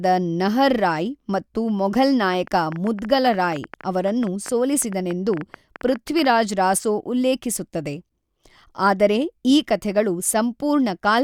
ನಹರ್ ರಾಯ್ ಮತ್ತು ಮೊಘಲ್ ನಾಯಕ ಮುದ್ಗಲ ರಾಯ್ ಅವರನ್ನು ಸೋಲಿಸಿದನೆಂದು ಪೃಥ್ವಿರಾಜ್ ರಾಸೊ ಉಲ್ಲೇಖಿಸುತ್ತದೆ, ಆದರೆ ಈ ಕಥೆಗಳು ಸಂಪೂರ್ಣ